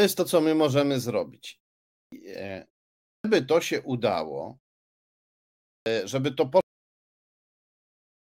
jest to, co my możemy zrobić. I e, żeby to się udało, żeby to poszło